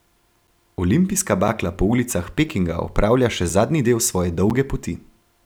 Olimpijska bakla po ulicah Pekinga opravlja še zadnji del svoje dolge poti.